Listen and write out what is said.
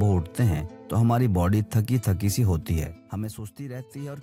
उठते हैं तो हमारी बॉडी थकी थकी सी होती है हमें सुस्ती रहती है और